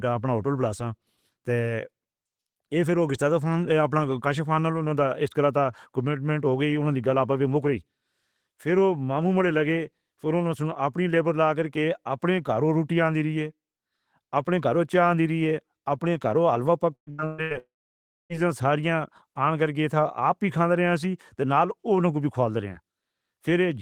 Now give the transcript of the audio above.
ہوٹل بلاسہ تھے۔ پھر او پھر او مامو لگے اپنی لیول لا کر کے اپنے کرو روگیوں۔ اپنے کرو حلوہ کے اندر یہ سیزن تھاریا آن کر کے تھا۔ آپ ہی پھر یہ